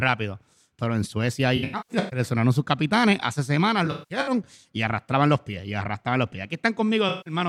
rápido. Pero en Suecia y en Austria se lesionaron sus capitanes, hace semanas lo dijeron y arrastraban los pies, y arrastraban los pies. Aquí están conmigo hermanos